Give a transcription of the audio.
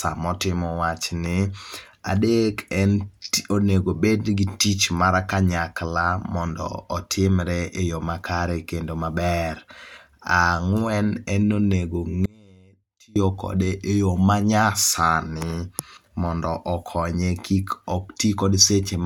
sama otimo wach ni. Adek, onego obed gi tich mar kanyakla mondo otimre eyo makare kendo maber. Ang'wen en ni onego ong'e tiyo kode eyo ma nyasani mondo okonye kik oti kod seche